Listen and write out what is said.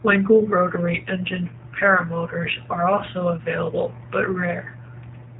Wankel rotary engined paramotors are also available, but rare.